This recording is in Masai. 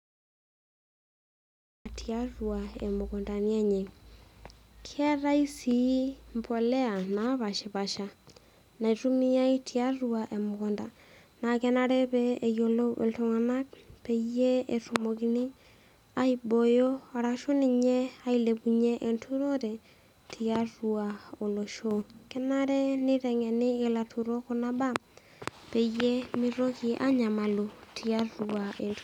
tiatua emukunda enye keetae sii mbolea napashipasha naitumiai tiatua emukunda naa kenare pee eyiolou iltung'ana peeyie etumokini aiboyo arashu ninye ailepunye enturore tiatua olosho kenare nitengene ilaturuk Kuna mbaa peyie mitoki anyamalu tiatua